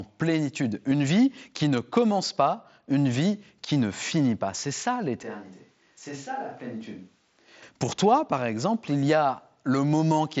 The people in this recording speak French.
plénitude, une vie qui ne commence pas, une vie qui ne finit pas. C'est ça l'éternité, c'est ça la plénitude. Pour toi, par exemple, il y a le moment qui